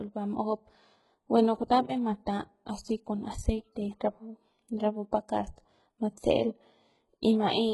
bam'ujup bueno kutap es mata'a a si con aceite rapu rapu pakas matse'el y ma'ey